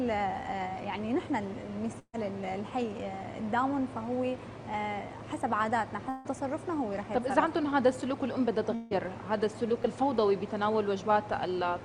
آه، يعني نحن المثال الحي آه، قدامهم فهو آه، حسب عاداتنا تصرفنا هو رح يتصرف طب اذا عندهم هذا السلوك والام بدها تغير هذا السلوك الفوضوي بتناول وجبات الطعام